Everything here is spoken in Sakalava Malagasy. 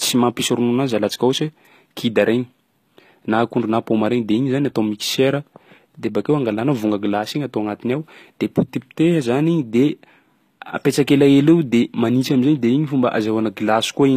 tsy mampisy ronono azy alatsika ohatsy hoe kida regny, na akondro na paoma regny de igny zany atao mixeur. De bakeo angalanao vonga glasy igny atao agnatiny ao, de potipoteha zany igny, de apetraky elaela eo de manintsy am'zay iny de iny fomba azahoana koa igny